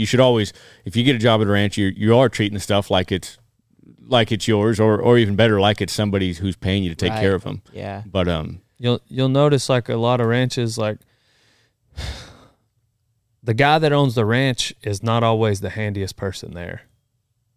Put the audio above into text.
should always, if you get a job at a ranch, you you are treating the stuff like it's like it's yours, or or even better, like it's somebody who's paying you to take right. care of them. Yeah. But um, you'll you'll notice like a lot of ranches, like the guy that owns the ranch is not always the handiest person there,